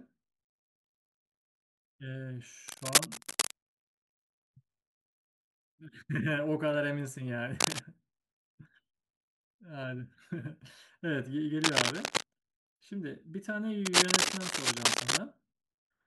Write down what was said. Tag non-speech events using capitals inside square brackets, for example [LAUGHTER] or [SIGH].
Ee, şu an [LAUGHS] o kadar eminsin yani. [LAUGHS] Yani. [LAUGHS] Evet ge- geliyor abi. Şimdi bir tane yönetmen soracağım sana.